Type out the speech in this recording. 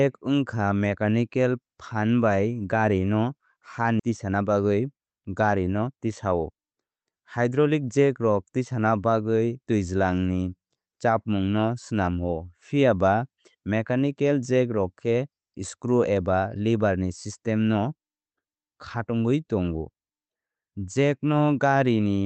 wngkha mechanical phan bai gari no ha ni tisana bagwi gari no tisao. Hydrolic jack rok tisana bagwi twijlang ni chapmung no swnam o. Phiya ba mekanikal jack rok khe skru eba lever ni system no khatungwi tongo. Jack no gari ni